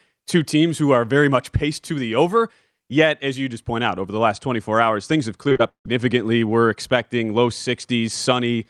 Two teams who are very much paced to the over. Yet, as you just point out, over the last 24 hours, things have cleared up significantly. We're expecting low 60s, sunny,